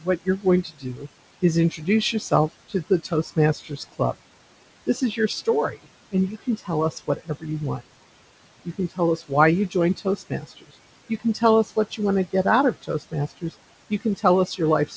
what you're going to do is introduce yourself to the Toastmasters Club. This is your story, and you can tell us whatever you want. You can tell us why you joined Toastmasters. You can tell us what you want to get out of Toastmasters. You can tell us your life